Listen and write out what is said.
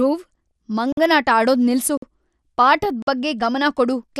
ಧ್ರುವ್, ಮಂಗನಾಟ ಆಡೋದ್‌ ನಿಲ್ಸು, ಪಾಠದ್‌ ಬಗ್ಗೆ ಗಮನ ಕೊಡು